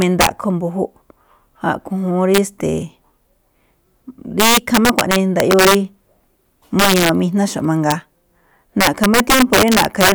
me̱ndaꞌkho mbu̱júꞌ. A̱ꞌkhue̱n ñajuun rí este̱e̱ꞌ, ikhaa máꞌ xkuaꞌnii ndaꞌyóo rí mu̱ña̱wa̱n míjnáxo̱ꞌ mangaa. Na̱ꞌkha̱ máꞌ tiémpo̱ ído̱ rí